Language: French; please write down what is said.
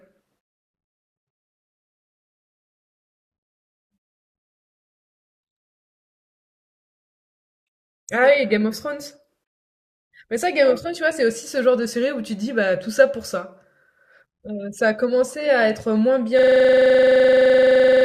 Ah oui, Game of Thrones. Mais ça, Game of Thrones, tu vois, c'est aussi ce genre de série où tu te dis, bah, tout ça pour ça. Euh, ça a commencé à être moins bien,